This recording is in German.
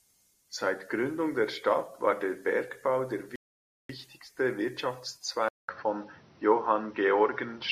Seit Gründung der Stadt war der Bergbau der wichtigste Wirtschaftszweig von Johanngeorgenstadt.